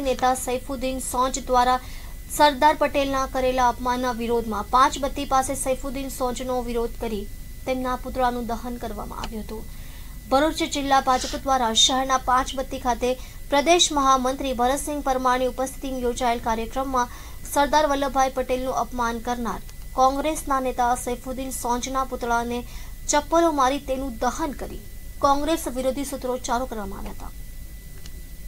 નેતા સૈફુદ્દીન સોંચ દ્વારા સરદાર પટેલના કરેલા અપમાનના વિરોધમાં પાંચ બત્તી પાસે સૈફુદ્દીન સોંચનો વિરોધ કરી તેમના પુતળાનું દહન કરવામાં આવ્યું હતું ભરૂચ જિલ્લા ભાજપ દ્વારા શહેરના પાંચ બત્તી ખાતે પ્રદેશ મહામંત્રી ભરતસિંહ પરમારની ઉપસ્થિતિમાં યોજાયેલ કાર્યક્રમમાં સરદાર વલ્લભભાઈ પટેલનું અપમાન કરનાર કોંગ્રેસના નેતા સૈફુદ્દીન સોંચના પુતળાને ચપ્પલો મારી તેનું દહન કરી કોંગ્રેસ વિરોધી સૂત્રોચ્ચારો કરવામાં આવ્યા હતા